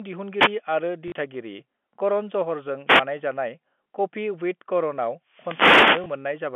दिहुनगिरि आरो दिथागिरि करण ज'हरजों बानजायजानाय कफी विथ करणआव खनथाम नुनो मोन्नाय